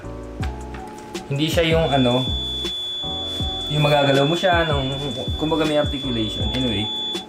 Hindi siya yung ano, yung magagalaw mo siya nung, kumbaga may articulation. Anyway,